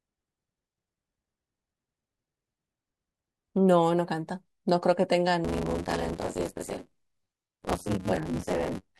No, no canta. No creo que tenga ningún talento así especial. O sí, bueno, no sé, ver.